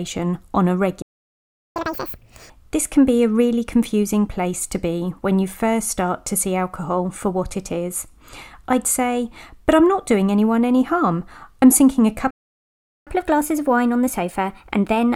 on a regular basis. This can be a really confusing place to be when you first start to see alcohol for what it is. I'd say, but I'm not doing anyone any harm. I'm sinking a couple of glasses of wine on the sofa and then